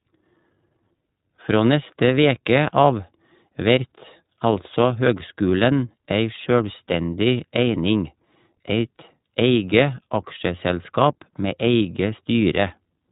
Frå neste veke av vert altså høgskulen ei sjølvstendig eining , eit eige aksjeselskap med eige styre.